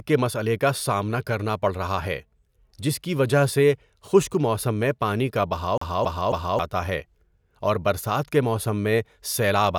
کے مسئلے کا سامنا کرنا پڑ رہا ہے جس کی وجہ سے خشک موسم میں پانی کا بہاؤ جاتا ہے اور برسات کے موسم میں سیلاب